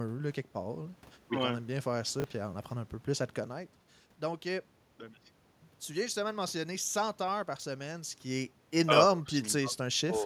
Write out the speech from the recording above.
là, quelque part. On aime bien faire ça, puis on apprend un peu plus à te connaître. Donc, euh, ben, tu viens justement de mentionner 100 heures par semaine, ce qui est ah, énorme, puis c'est un chiffre.